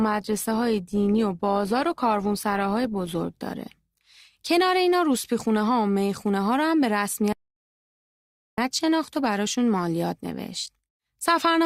مدرسه های دینی و بازار و کاروانسراهای بزرگ داره. کنار اینا روسپیخونه ها و میخونه ها رو هم به رسمیت شناخت و براشون مالیات نوشت. سفرنامه